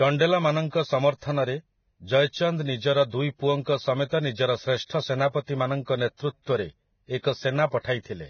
ଚଣ୍ଡେଲାମାନଙ୍କ ସମର୍ଥନରେ, ଜୟଚନ୍ଦ୍ ନିଜର ଦୁଇ ପୁଅଙ୍କ ସମେତ ନିଜର ଶ୍ରେଷ୍ଠ ସେନାପତିମାନଙ୍କ ନେତୃତ୍ୱରେ ଏକ ସେନା ପଠାଇଥିଲେ ।